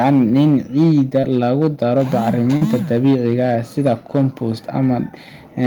fiican in ciidda lagu daro bacriminta dabiiciga ah sida compost ama